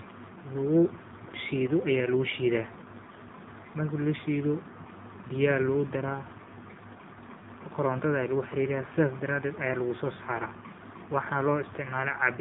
lagu shiidu ayaa lu shiidah marka la shiidu biyaa lu dar ah korontada ay lu xiriiraya saas daraad ah ayaa lagu soo saara waxaa loo isticmala